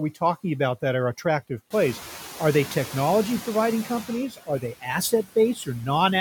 we talking about that are attractive plays? Are they technology providing companies? Are they asset based or non